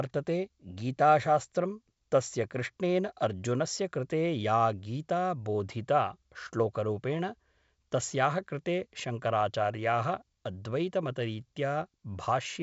वर्तते गीताशास्त्रं तस्य कृष्णेन अर्जुनस्य कृते या गीता बोधिता श्लोकरूपेण तस्याः कृते शङ्कराचार्याः अद्वैतमतरीत्या भाष्यं